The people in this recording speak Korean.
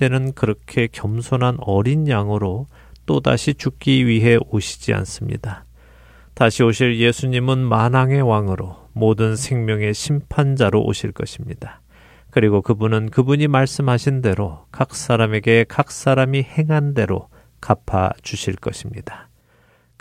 때는 그렇게 겸손한 어린 양으로 또다시 죽기 위해 오시지 않습니다. 다시 오실 예수님은 만왕의 왕으로 모든 생명의 심판자로 오실 것입니다. 그리고 그분은 그분이 말씀하신 대로 각 사람에게 각 사람이 행한 대로 갚아 주실 것입니다.